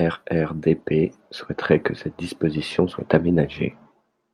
RRDP souhaiterait que cette disposition soit aménagée.